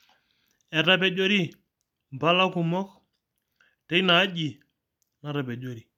Etapejori mpala kumok teina aji natapejori